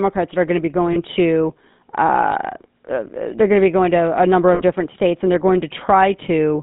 Democrats that are going to be going to. Uh, uh, they're going to be going to a number of different states and they're going to try to,